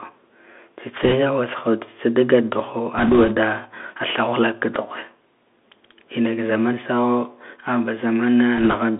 tsista yawa saha aduwa da thawala ka duheve inaka zamane saha ahba zamane naha